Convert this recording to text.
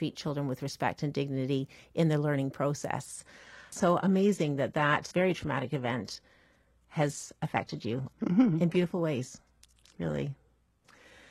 treat children with respect and dignity in their learning process. So amazing that that very traumatic event has affected you mm-hmm. in beautiful ways, really.